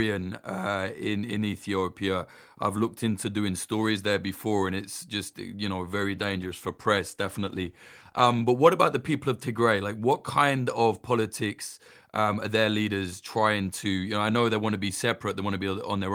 uh, in in Ethiopia. I've looked into doing stories there before, and it's just you know very dangerous for press, definitely. Um, but what about the people of Tigray? Like, what kind of politics um, are their leaders trying to, you know, I know they want to be separate, they want to be on their